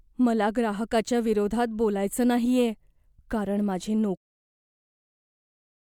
मला ग्राहकाच्या विरोधात बोलायचं नाहीये कारण माझी नोकरी गमवायला लागेल मला.